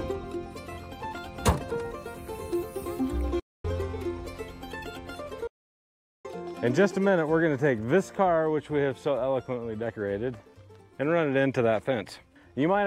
In just a minute, we're gonna take this car, which we have so eloquently decorated, and run it into that fence. You might